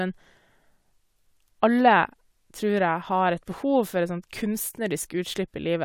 Men alle, tror jeg, har et behov for et sånt kunstnerisk utslipp i livet.